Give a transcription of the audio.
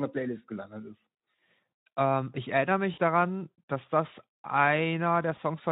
Playlist gelandet ist? Ähm, ich erinnere mich daran, dass das einer der Songs war,